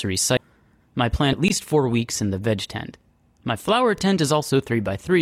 cycle. My plants at least four weeks in the veg tent. My flower tent is also 3 by 3